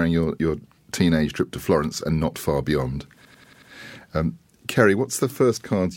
your, your teenage trip to Florence and not far beyond. Um, Kerry, what's the first card